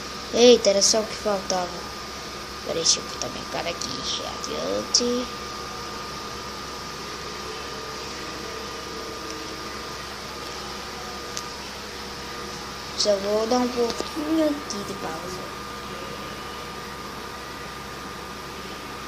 Eita, era só o que faltava. Peraí, deixa eu botar minha cara aqui. Adiante. eu vou dar um pouquinho aqui de pausa.